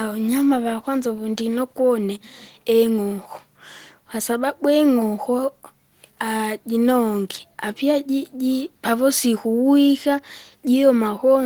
Aunyama vakwanza uvundinokwa une, ing'uku kwasababu ing'uku, jinongye, apia jiji pavusiku uwika, jiuma kunzi